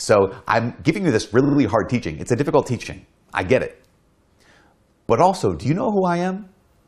so I'm giving you this really hard teaching. It's a difficult teaching. I get it. But also, do you know who I am?